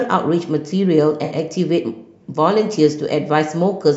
outreach material and activate volunteers to advise smokers